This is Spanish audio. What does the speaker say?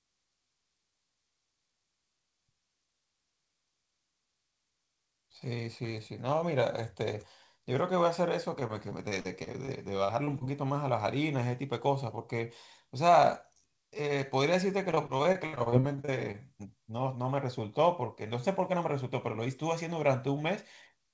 Sí, sí, sí. No, mira, este, yo creo que voy a hacer eso, que me, que me- de, de que- de- de bajarle un poquito más a las harinas, ese tipo de cosas, porque, o sea, eh, podría decirte que lo probé, claro, obviamente no, no me resultó, porque no sé por qué no me resultó, pero lo estuve haciendo durante un mes.